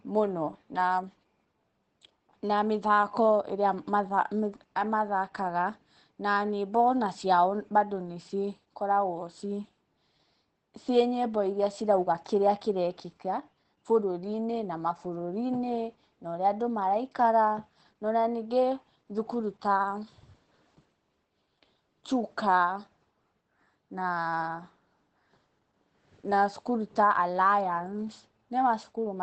mũno na mĩthako, ĩrĩa mathakaga, na nyĩmbo onaciao mbandũ nĩ cigĩkoragwo ciĩnyĩmbo iria cirauga kĩrĩa kĩrekĩka bũrũri-inĩ na mabũrũri-inĩ, na ũrĩa andũ maraikara, na ona ningĩ thukuru ta Chuka na cukuru ta Aliance, nĩ macukuru maingĩ.